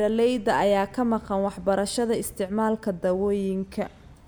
Beeralayda ayaa ka maqan waxbarashada isticmaalka daawooyinka.